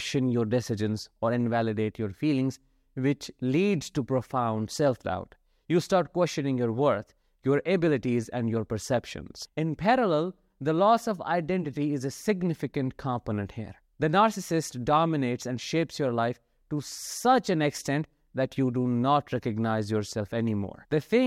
question your decisions, or invalidate your feelings, which leads to profound self doubt. You start questioning your worth, your abilities, and your perceptions. In parallel, the loss of identity is a significant component here. The narcissist dominates and shapes your life to such an extent that you do not recognize yourself anymore. The things